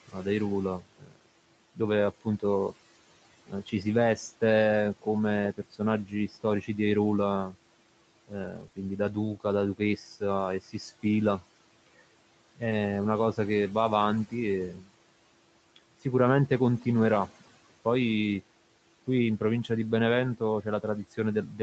ad Hyrule, eh, dove appunto eh, ci si veste come personaggi storici di Hyrule, eh, quindi da duca, da duchessa e si sfila. È una cosa che va avanti e sicuramente continuerà. Poi qui in provincia di Benevento c'è la tradizione del-